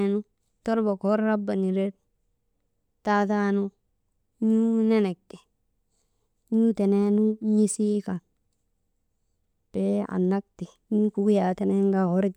tormbok hor raba nirer taataanu n̰uu nenek ti n̰uu teneenu n̰isii kan, bee annak ti, n̰uu kukuyaa tenen kaa hor